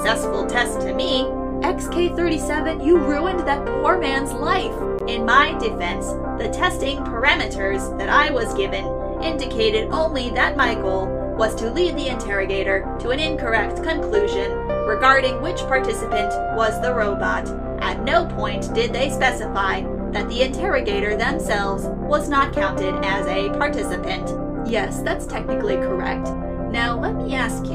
successful test to me. XK37, you ruined that poor man's life. In my defense, the testing parameters that I was given indicated only that my goal was to lead the interrogator to an incorrect conclusion regarding which participant was the robot. At no point did they specify that the interrogator themselves was not counted as a participant. Yes, that's technically correct. Now, let me ask